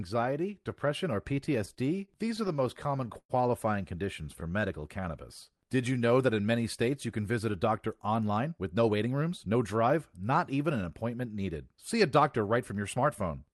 anxiety, depression, or PTSD? These are the most common qualifying conditions for medical cannabis. Did you know that in many states you can visit a doctor online with no waiting rooms, no drive, not even an appointment needed? See a doctor right from your smartphone.